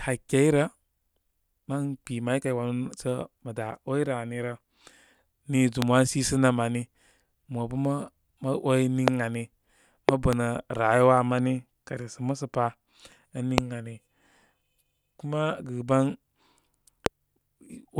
hakey rə, mən kpi may kay wanu sə mə da 'way rə ani rə. Ni zum wan sisənəm ani, mo bə mə mə 'way nigani. Mə bənə rayuwa mani kə risə musəpa, ən nin ani. Kuma gɨ ban